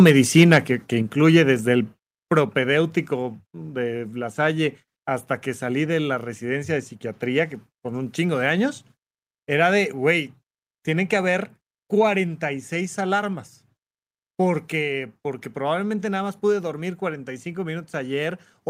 medicina que, incluye desde el propedéutico de La Salle hasta que salí de la residencia de psiquiatría, que con un chingo de años, era de, güey, tiene que haber 46 alarmas porque, porque probablemente nada más pude dormir 45 minutos ayer o